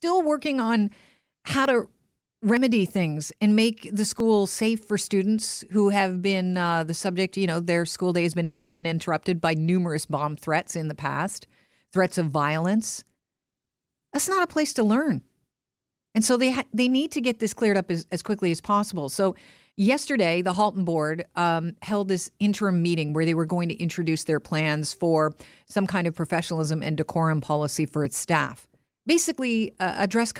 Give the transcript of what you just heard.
still working on how to remedy things and make the school safe for students who have been uh, the subject. You know, their school day has been interrupted by numerous bomb threats in the past, threats of violence. That's not a place to learn, And so they ha- they need to get this cleared up as, as quickly as possible. So Yesterday, the Halton Board um, held this interim meeting where they were going to introduce their plans for some kind of professionalism and decorum policy for its staff. Basically, uh, a dress